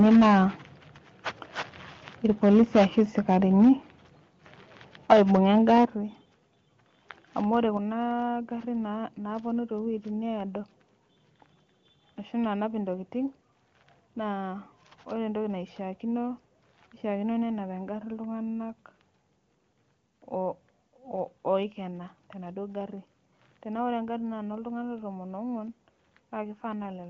tenewueji na irpolisi ashu isikarini oibunga engari amu ore kuna garin naponu tewoi naado ashu nanap ntokitin na ore entoki naishakino kishakino nenap oltungani oikena tenaduo gari tanaa ore engari na enoltunganak oikena ltunganak tomon onguan na lolo